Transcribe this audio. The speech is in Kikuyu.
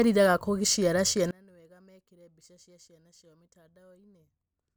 meriraga gũciara ciana nĩwega mekĩre mbica cia ciana ciao mĩtandaoi-nĩ?